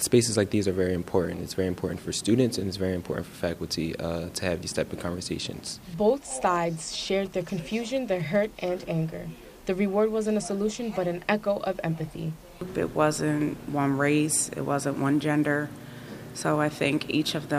spaces like these are very important. It's very important for students and it's very important for faculty uh, to have these type of conversations. Both sides shared their confusion, their hurt, and anger. The reward wasn't a solution, but an echo of empathy. It wasn't one race, it wasn't one gender. So I think each of